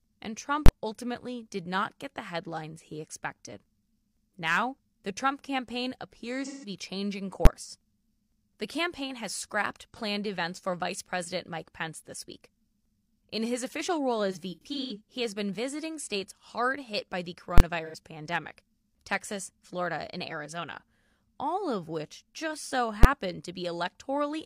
and Trump ultimately did not get the headlines he expected. Now, the Trump campaign appears be changing course. The campaign has scrapped planned events for Vice President Mike Pence this week. In his official role as VP, he has been visiting states hard hit by the coronavirus pandemic Texas, Florida, and Arizona, all of which just so happen to be electorally